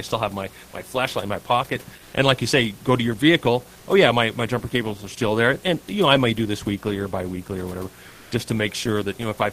still have my my flashlight in my pocket? And like you say, go to your vehicle. Oh yeah, my my jumper cables are still there. And you know, I may do this weekly or biweekly or whatever just to make sure that you know if I've